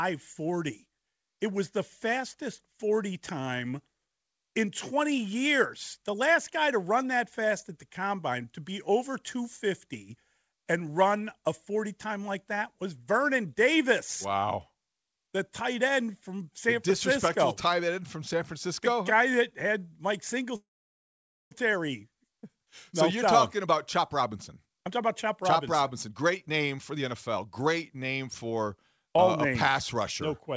40 it was the fastest 40 time in 20 years. The last guy to run that fast at the combine to be over 250 and run a 40 time like that was Vernon Davis. Wow. The tight end from San the Francisco. Disrespectful tight end from San Francisco. The guy that had Mike Singletary. so you're down. talking about Chop Robinson. I'm talking about Chop Robinson. Chop Robinson. Great name for the NFL. Great name for all uh, a pass rusher. No question.